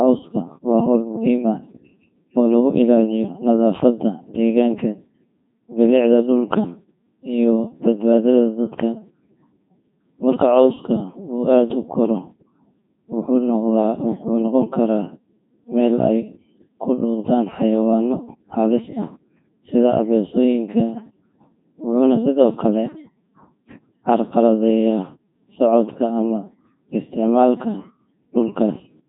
cawska waa hawl muhiim ah oo lagu ilaaliyo nadaafadda deegaanka, bilicda dhulka, iyo badbaadada dadka. Marka cawska uu aad u koro, wuxuu noqon karaa meel ay ku dhuuntaan xayawaanno halis ah sida abeesooyinka, wuxuuna sidoo kale carqaladeeyaa socodka ama isticmaalka dhulkaas.